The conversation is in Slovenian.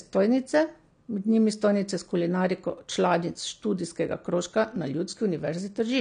stojnice, med njimi stojnice s kulinariko članic študijskega krožka na Ljudski univerzi Tržič.